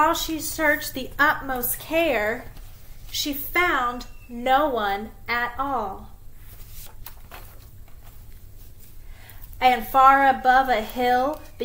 she searched the utmost care, she found no one at all. And far above a hill,